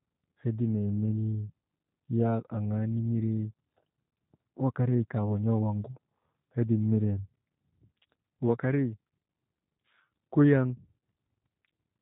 hedimee menii yak aŋaa nimiree wakarii kawon̰oowaŋgu hedim mireni wakari kuyan,